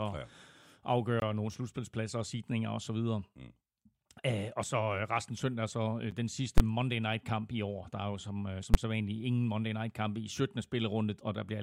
ja. afgøre nogle slutspilspladser og sidninger osv. Og mm. øh, og så øh, resten søndag, så øh, den sidste Monday Night-kamp i år. Der er jo som, øh, som så vanligt ingen Monday Night-kampe i 17. spillerundet, og der bliver alle